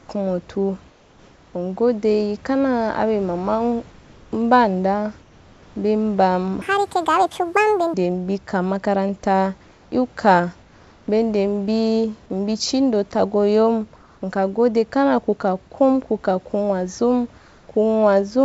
kumati, ngo deyi kha ndaa abe maman mbanda be mbam harî kaî gaa be pyu gbam be n dem bi ka makaranta, luka be ndem bii mbichiindo tagoyom, nka gode khanda kuka kum kuka kun nwa zum, ku nwazum